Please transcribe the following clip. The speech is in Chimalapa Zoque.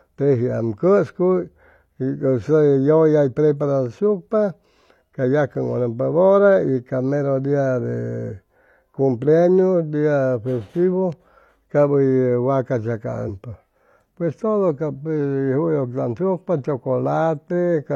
Tejiam cʉscuy yʉlla hʉy preparachʉcsucpa ca yacaʉnpa bʉra y ca maro dia de de cumpleñu dia fstivo cap hʉy wacas yacaʉnʉmpa pues todo cap juyʉgchamsucpa chocolate